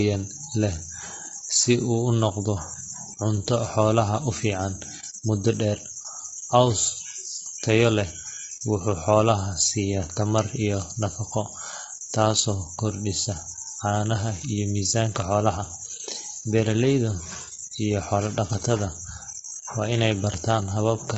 qoyan leh si u unoqdo cunto xolaha u fican muda dheer ,coos tayo leh wuxuu xolaha siya tayo iyo nafaqo taaso kordisa caanaha iyo misanka xolaha beeraleyda iyo xola dhaqatada way inay bartan hababka